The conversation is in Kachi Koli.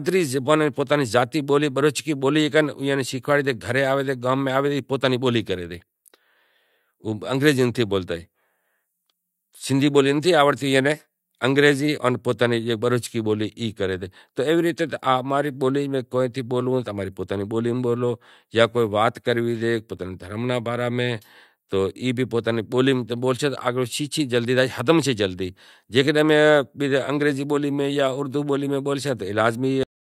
بولی بروچکی ایناں شیکھاوڑے سیں گھرے آوے کام میں آوے سے پوتانیں بولی کرے سے انگریزی نتھی بولتا۔ سندھی بولی نتھی آوڑتی ایئاں نیں۔ انگریزی انیں پوتانی بروچکی ای بولی کرے تو امیں بھی بولوں تو اماں ری پوتانی بولی میں بولو جاں کوئی وات کرنڑی سے دھرم نی باراں میں تو ای بھی آپری پوتانی بولی میں بولشو تو آگڑلو شیکھے جلدی زاشے ہمزشے جلدی۔ جے انگریزی اڑدو ہندی میں بولشے تو